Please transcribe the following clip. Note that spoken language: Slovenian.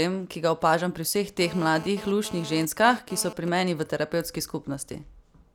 ki ga opažam pri vseh teh mladih, luštnih ženskah, ki so pri meni v terapevtski skupnosti?